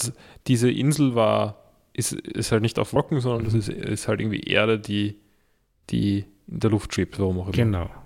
diese Insel war, ist, ist halt nicht auf Wolken, sondern mhm. das ist, ist halt irgendwie Erde, die, die in der Luft schwebt, warum auch immer. Genau.